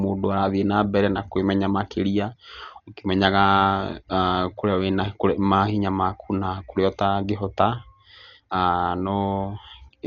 mũndũ arathiĩ na mbere na kwĩmenya makĩria, ũkĩmenyaga mahinya maku na kũrĩa ũtangĩhota. No